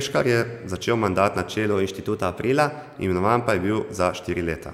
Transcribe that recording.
Remškar je začel mandat na čelu inštituta aprila, imenovan pa je bil za štiri leta.